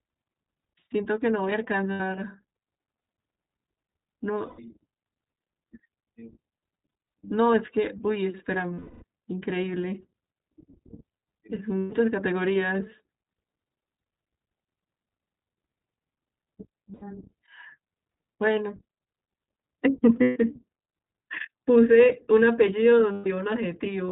siento que no voy a alcanzar. No. No, es que, uy, espérame, increíble. Son muchas categorías. Bueno, puse un apellido donde iba un adjetivo.